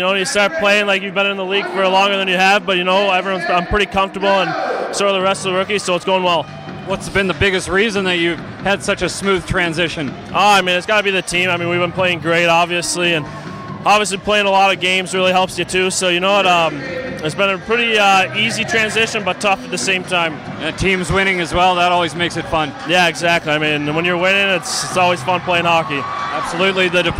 you know, you start playing like you've been in the league for longer than you have. But you know, everyone's I'm pretty comfortable, and so are the rest of the rookies, so it's going well what's been the biggest reason that you've had such a smooth transition? Oh, I mean, it's got to be the team. I mean, we've been playing great, obviously, and obviously playing a lot of games really helps you too. So you know what? Um, it's been a pretty uh, easy transition, but tough at the same time. And team's winning as well. That always makes it fun. Yeah, exactly. I mean, when you're winning, it's it's always fun playing hockey. Absolutely. The